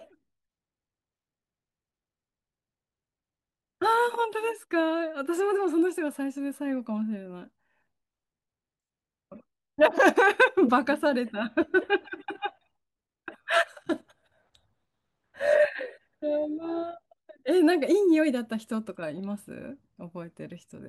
ああ、本当ですか。私もでもその人が最初で最後かもしれない。化かされた。やばい。え、なんかいい匂いだった人とかいます覚えてる人で。